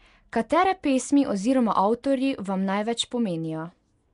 Katere pesmi oziroma avtorji vam največ pomenijo?